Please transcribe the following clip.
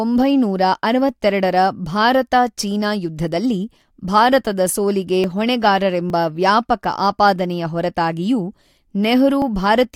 ೧೯೬೨ರ ಭಾರತ-ಚೀನಾ ಯುದ್ಧದಲ್ಲಿ ಭಾರತದ ಸೋಲಿಗೆ ಹೊಣೆಗಾರರೆಂಬ ವ್ಯಾಪಕ ಆಪಾದನೆಯ ಹೊರತಾಗಿಯೂ ನೆಹರೂ